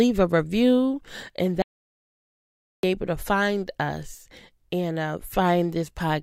leave a review and that able to find us and uh, find this podcast